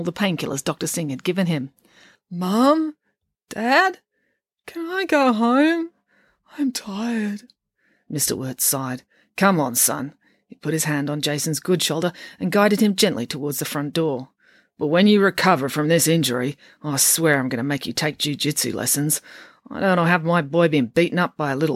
the painkillers Dr. Singh had given him. Mum? Dad? Can I go home? I'm tired. Mr. Wertz sighed. Come on, son. He put his hand on Jason's good shoulder and guided him gently towards the front door. But when you recover from this injury, I swear I'm going to make you take jiu-jitsu lessons. I don't want to have my boy being beaten up by a little